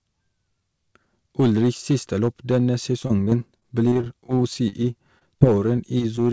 Ullrichs siste løp denne sesongen blir UCI-touren i